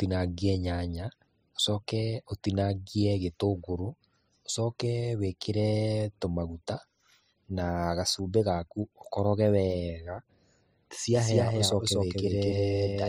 ũtinangie nyanya, ucoke ũtinangie gĩtũngũrũ, ũcoke wĩkĩre tũmaguta, na gacumbĩ gaku ũkoroge weega. Ciahĩa ucoke wĩkĩre